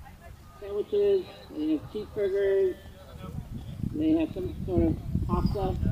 sandwiches, they have cheeseburgers, they have some sort of pasta.